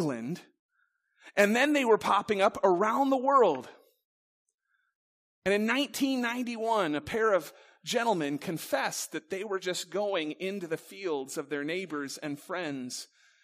England, and then they were popping up around the world. And in 1991, a pair of gentlemen confessed that they were just going into the fields of their neighbors and friends